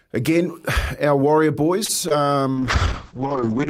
again, our Warrior boys. Um, whoa, where do